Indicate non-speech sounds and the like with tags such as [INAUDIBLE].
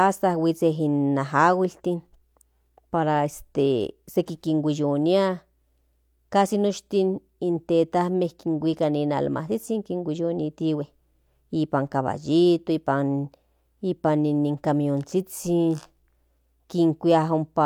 plaza huizhen in ajahuiltin para este seki kinmoyonia casi noshtin in tetanme kinhuika in almazhizhin koyonitihue ipan caballitos ipan camionzhizhin [NOISE] kinkuia ompa